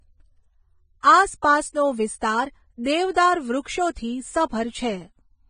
આસપાસનો વિસ્તાર દેવદાર વૃક્ષોથી સભર છે.